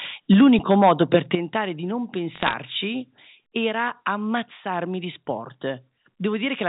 l'unico modo per tentare di non pensarci era ammazzarmi di sport. Devo dire che